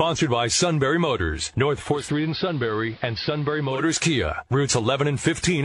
sponsored by Sunbury Motors, North 4th Street in Sunbury, and Sunbury Motors Kia, routes 11 and 15